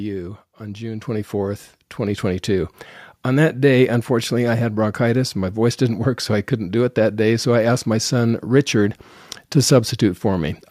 BYU on June 24th, 2022. On that day, unfortunately, I had bronchitis. My voice didn't work, so I couldn't do it that day. So I asked my son, Richard, to substitute for me.